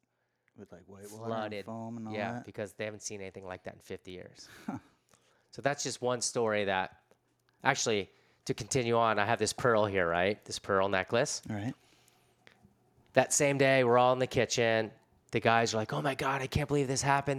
with like white flooded foam and all yeah, that. because they haven't seen anything like that in 50 years. So that's just one story that actually to continue on, I have this pearl here, right? This pearl necklace. All right. That same day, we're all in the kitchen. The guys are like, "Oh my god, I can't believe this happened.